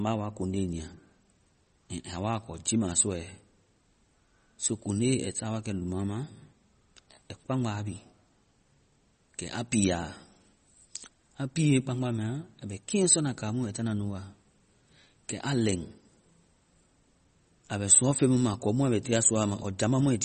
kaamba wa kone nyiia. Ɛŋ a wa kɔ jiimasɔɛ. so kone ai sa wakɛ luma ma, ai kpaŋgba bi. Kɛ a pii a. A piie kpaŋgba mɛ a, a bɛ keŋ sona kamu, ai tana nu wa. Kɛ a ɛŋ. A bɛ suuɔ feŋ mu makɔŋ mu a bɛ suuɔ a ma so jambá mu ai